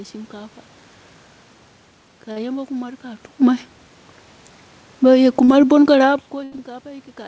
shinkapa. Ka yambe kumat ka tumai. Bo ye kumat bonko rap ko shinkafai yiki ka